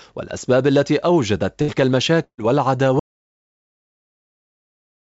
والأسباب التي أوجدت تلك المشاكل والعداوات